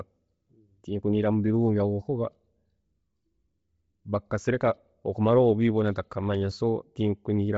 tinkunihiramu birungi habwokuba bakakasereka okumara obwiire bwoona ntakukamanya so tinkunihiramu